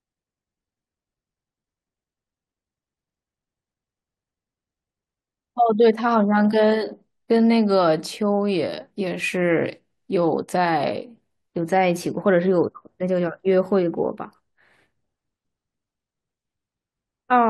哦，对，他好像跟跟那个秋也也是有在有在一起过，或者是有那就叫约会过吧。